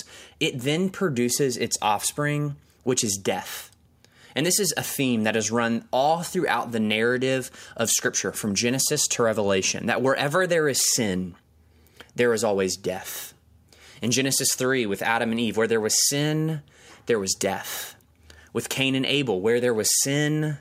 it then produces its offspring, which is death. And this is a theme that is run all throughout the narrative of Scripture from Genesis to Revelation that wherever there is sin, there is always death. In Genesis 3, with Adam and Eve, where there was sin, there was death with Cain and Abel, where there was sin,